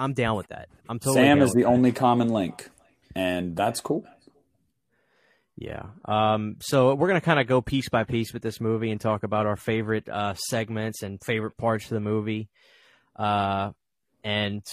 I'm down with that. I'm totally. Sam is the that. only common link, and that's cool. Yeah. Um, so we're going to kind of go piece by piece with this movie and talk about our favorite uh, segments and favorite parts of the movie. Uh, and